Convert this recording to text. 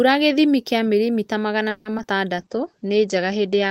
mbũra gĩthĩmĩ kĩa mĩlĩmĩta magana matandatũ nĩnjega hĩndĩ ya